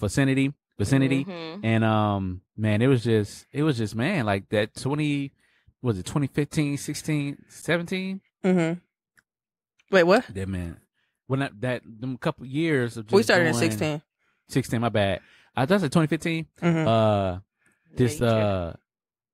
vicinity vicinity. Mm-hmm. And um, man, it was just it was just man like that twenty was it 2015, 16, 17? Mm-hmm. Wait, what? That man. When that them couple years of we started going, sixteen. Sixteen, my bad. I thought it 2015. Mm-hmm. Uh, this yeah, uh